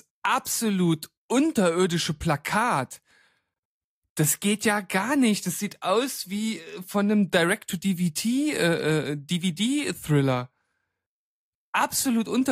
absolut unterirdische Plakat. Das geht ja gar nicht. Das sieht aus wie äh, von einem Direct-to-DVD-DVD-Thriller. Äh, äh, absolut